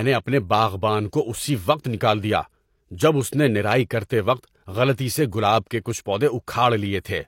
نے اپنے باغبان کو اسی وقت نکال دیا جب اس نے نرائی کرتے وقت غلطی سے گلاب کے کچھ پودے اکھاڑ لیے تھے۔